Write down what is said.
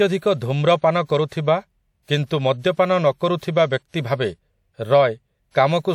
ଅତ୍ୟଧିକ ଧୂମ୍ରପାନ କରୁଥିବା କିନ୍ତୁ ମଦ୍ୟପାନ ନକରୁଥିବା ବ୍ୟକ୍ତି ଭାବେ ରୟ୍ କାମକୁ